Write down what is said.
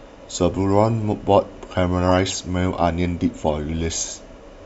Zebulon more bought Caramelized Maui Onion Dip for Ulises